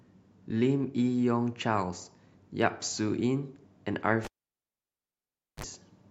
Lim Yi Yong Charles Yap Su Yin and Arifin